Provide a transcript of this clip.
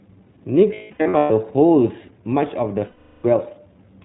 Nick's grandmother holds much of the wealth